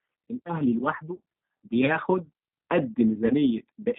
الاهلي لوحده بياخد قد ميزانيه بقيه